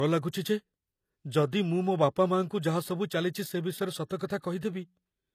ଲାଗୁଚି ଯେ ଯଦି ମୁଁ ମୋ ବାପାମାଆଙ୍କୁ ଯାହାସବୁ ଚାଲିଚି ସେ ବିଷୟରେ ସତ କଥା କହିଦେବି,